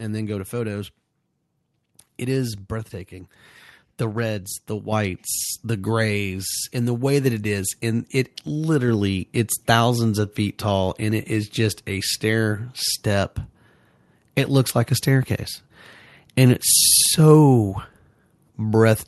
and then go to Photos. It is breathtaking the reds, the whites, the grays, and the way that it is, and it literally it's thousands of feet tall, and it is just a stair step. It looks like a staircase, and it's so breathtaking,